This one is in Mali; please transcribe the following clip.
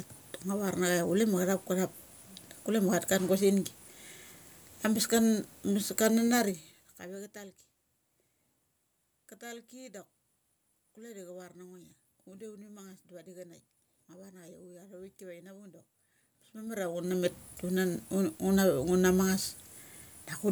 lat. Ngu var na cha ia chule ma cha thap kathap kule ma chat, chat na gua sengi. Am bes kun ambes kananari kave chatal ki. Ka ta ki dok kule da cha var na ngo ia, undet uni mangngas da vai cha naik. Ngus var na chais cha tha vathiki ina vuk da am bes mamar a chun na met, una, un na mang ngas. Dak